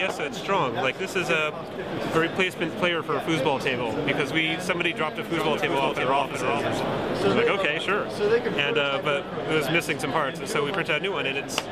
so it's strong. Like this is a a replacement player for a foosball table because we somebody dropped a foosball table off at our offices. And so like, okay, sure. So and uh, but it was missing some parts, so we printed out a new one, and it's